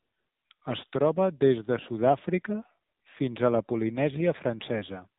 Es troba des de Sud-àfrica fins a la Polinèsia Francesa.